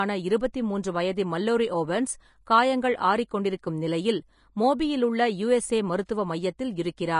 இருபத்தி மூன்று வயது மல்லோரி ஓவன்ஸ், காயங்கள் ஆறிக்கொண்டிருக்கும் நிலையில் மோபியிலுள்ள யூஎஸ்ஏ மருத்துவ மையத்தில் இருக்கிறார்.